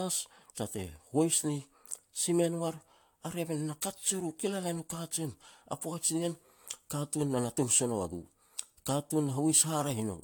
has, na te hois ni simen war a revan na kat se ru kilalan u kajen tara poaj ni ien. Katun na natung s nou a gu, katun na hois haraeh i nou.